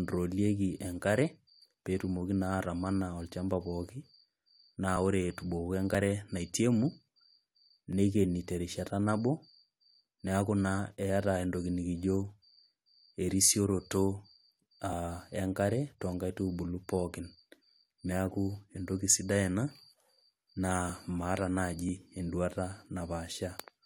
ikontrolieki enkare, petumoki naa atamana olchamba pookin. Na ore etubukoki enkare naitemu, neikeni terishata nabo, neeku naa eeta entoki nikijo erisioroto ah enkare, tonkaitubulu pookin. Neeku entoki sidai ena, naa maata naji eduata napaashaa.